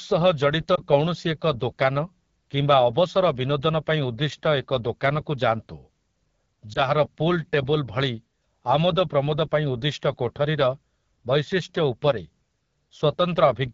ସହ ଜଡ଼ିତ କୌଣସି ଏକ ଦୋକାନ କିମ୍ବା ଅବସର ବିନୋଦନ ପାଇଁ ଉଦ୍ଦିଷ୍ଟ ଏକ ଦୋକାନକୁ ଯାଆନ୍ତୁ, ଯାହାର ପୁଲ୍ ଟେବୁଲ୍‌ ଭଳି ଆମୋଦପ୍ରମୋଦ ପାଇଁ ଉଦ୍ଦିଷ୍ଟ କୋଠରୀର ବୈଶିଷ୍ଟ୍ୟ ଉପରେ ସ୍ୱତନ୍ତ୍ର